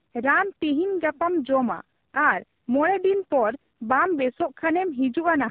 ᱨᱟᱱ ᱛᱤᱦᱤᱧᱼᱜᱟᱯᱟᱢ ᱡᱚᱢᱟ ᱟᱨ ᱢᱚᱬᱮ ᱫᱤᱱ ᱯᱚᱨ ᱵᱟᱢ ᱵᱮᱥᱚᱜ ᱠᱷᱟᱱᱮᱢ ᱦᱤᱡᱩᱜᱼᱟ